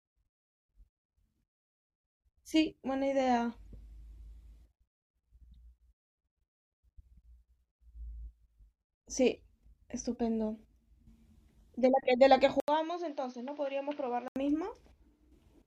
Sí, buena idea. Sí, estupendo. De la que, de la que jugamos entonces, ¿no? ¿Podríamos probar la misma?